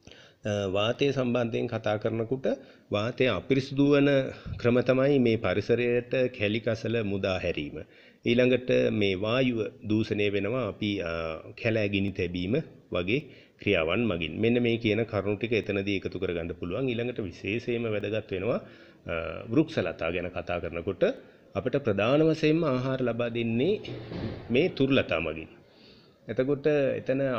වාතය සම්බන්ධයෙන් කතා කරනකොට වාතය අපිරිසුදු වන ක්‍රම තමයි මේ පරිසරයට කැලිකසල මුදා හැරීම. ඊළඟට මේ වායුව දූෂණය වෙනවා අපි කැලෑගිනි තැබීම වගේ ක්‍රියාවන් මගින්. මෙන්න මේ කියන කරුණු ටික එතනදී එකතු කරගන්න පුළුවන්. ඊළඟට විශේෂයෙන්ම වැදගත් වෙනවා වෘක්ෂලතා ගැන කතා කරනකොට අපිට ප්‍රධාන වශයෙන්ම ආහාර ලබා දෙන්නේ මේ තුරුලතා මගින්. එතකොට එතන